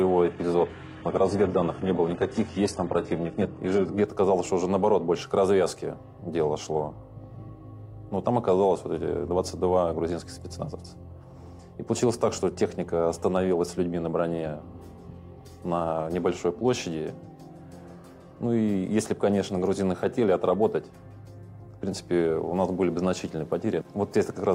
боевой эпизод. Разведданных не было никаких, есть там противник, нет. И где-то казалось, что уже наоборот, больше к развязке дело шло. Но там оказалось вот эти 22 грузинских спецназовца. И получилось так, что техника остановилась с людьми на броне на небольшой площади, ну и если бы, конечно, грузины хотели отработать, в принципе, у нас были бы значительные потери. Вот это как раз